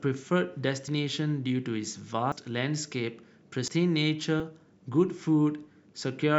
preferred destination due to its vast landscape pristine nature good food